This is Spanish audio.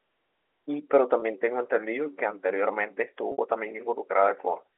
Y, pero también tengo entendido que anteriormente estuvo también involucrada con,